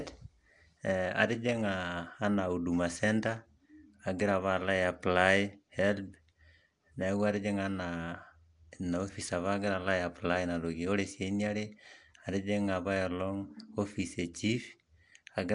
eeh atijinga anaa Huduma Center agiraa apa alo apply HELB, neeku atijing'a anaa ina ofice agira aigoru ina toki , ore sii ee niare , atijinga apa ailong ofice ee Chief, agira